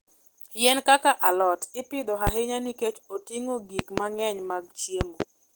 Yien kaka alot ipidho ahinya nikech oting'o gik mang'eny mag chiemo.